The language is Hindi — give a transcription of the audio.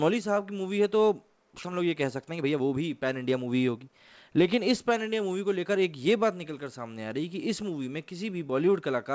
राजमौली साहब की मूवी है तो हम लोग ये कह सकते हैं कि भैया वो भी पैन इंडिया मूवी ही होगी लेकिन इस पैन इंडिया मूवी को लेकर एक ये बात निकल कर सामने आ रही कि इस मूवी में किसी भी बॉलीवुड कलाकार